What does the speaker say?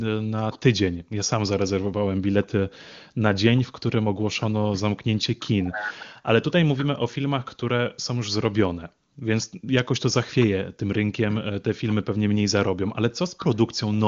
na tydzień. Ja sam zarezerwowałem bilety na dzień, w którym ogłoszono zamknięcie kin. Ale tutaj mówimy o filmach, które są już zrobione. Więc jakoś to zachwieje tym rynkiem, te filmy pewnie mniej zarobią. Ale co z produkcją